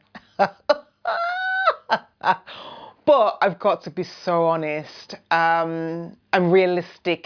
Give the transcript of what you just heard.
but I've got to be so honest um, and realistic